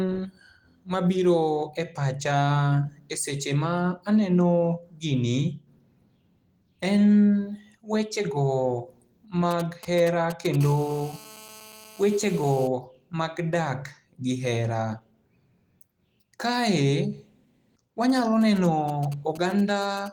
mabiro e pacha e seche ma aneno gini, en wechego mag hera kendo wechego mag dak gi hera. Kae, wanyalo neno oganda